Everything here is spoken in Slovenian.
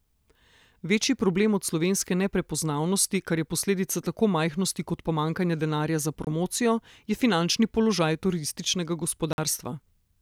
Večji problem od slovenske neprepoznavnosti, kar je posledica tako majhnosti kot pomanjkanja denarja za promocijo, je finančni položaj turističnega gospodarstva.